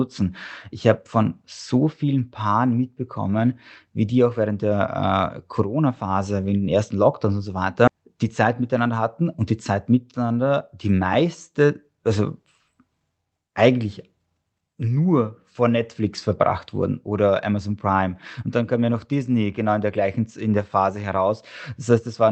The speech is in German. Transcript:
nutzen. Ich habe von so vielen Paaren mitbekommen, wie die auch während der äh, Corona-Phase, während den ersten Lockdowns und so weiter, die Zeit miteinander hatten und die Zeit miteinander die meiste, also eigentlich nur vor Netflix verbracht wurden oder Amazon Prime. Und dann kam ja noch Disney genau in der gleichen in der Phase heraus. Das heißt, es war